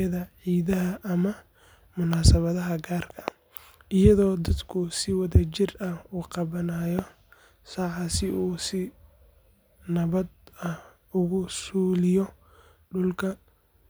ciidaha ama munaasabadaha gaar ah, iyadoo dadku si wadajir ah u qabanaya saca si uu si nabad ah ugu suuliyo dhulka